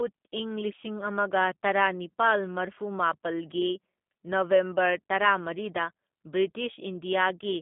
ꯏꯪ ꯂꯤꯁꯤꯡ ꯑꯃꯒ ꯇꯔꯥꯅꯤꯄꯥꯜ ꯃꯔꯐꯨꯃꯥꯄꯜꯒꯤ ꯅꯕꯦꯝꯕꯔ ꯇꯔꯥꯃꯔꯤꯗ ꯕ꯭ꯔꯤꯇꯤꯁ ꯏꯟꯗꯤꯌꯥꯒꯤ